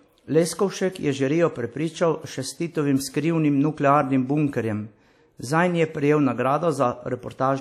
Leskovšek je žirijo prepričal še s Titovim skrivnim nuklearnim bunkerjem, zanj je prejel nagrado za reportažno